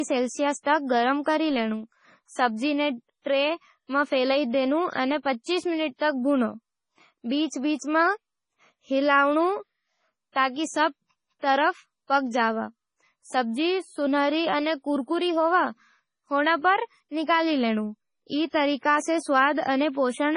सेल्सियस तक गरम कड़ी लेनू। सब्जी ने ट्रे में फैला दे अने पच्चीस मिनट तक भुनो। बीच-बीच में हिलावे सै, ताकि सब तरफ पक जावे। सब्जी सुनहरी अने कुरकुरी होण पर निकाल ले। ई तरीका स्वाद अने पोषण